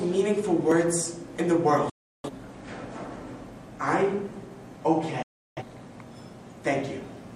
meaningful words in the world. I'm okay.